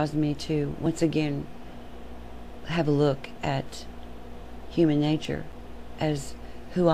me to once again have a look at human nature as who